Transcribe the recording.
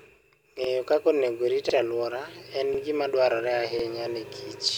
Ng'eyo kaka onego orit alwora en gima dwarore ahinya ne kich.